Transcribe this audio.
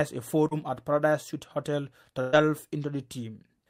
a forum at Paradise Suite Hotel to delve into the theme.